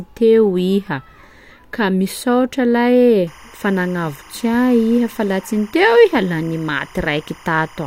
teo iha, ka misaotra lahy e! Fa nagnavotsy ahy iha fa laha tsy n' teo iha la nimaty raiky tato